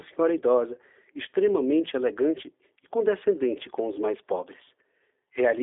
senhora idosa, extremamente elegante e condescendente com os mais pobres. Realiza